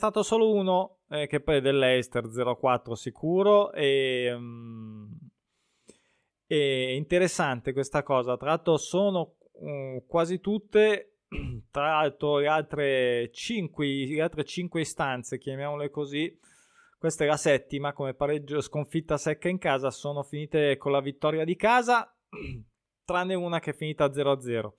stato solo uno eh, che poi è dell'Eister 04 sicuro. E. Um, mm, è interessante questa cosa, tra l'altro sono um, quasi tutte Tra l'altro le altre 5, le altre 5 istanze, chiamiamole così, questa è la settima come pareggio sconfitta secca in casa, sono finite con la vittoria di casa, tranne una che è finita 0-0.